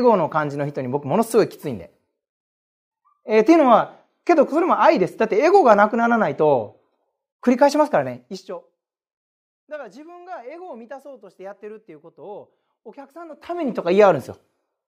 ゴの感じの人に僕ものすごいきついんで。えー、っていうのは、けどそれも愛です。だってエゴがなくならないと、繰り返しますからね、一生。だから自分がエゴを満たそうとしてやってるっていうことを、お客さんのためにとか言い合うんですよ。